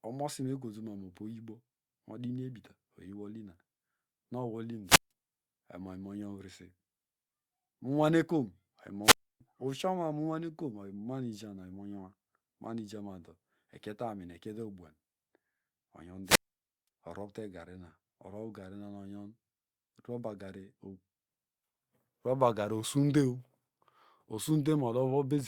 omosimekotumu modi iniekeny owolyin ohonu owolyindo oyimonyownvrese munwanekom oyimo ushomamu munwanekom oyimu manuijan manijamado ekyetoy aminyo ekoetey ubuan enjonde erovte garina orovte robagari robagari osunde, osunde ma odovwo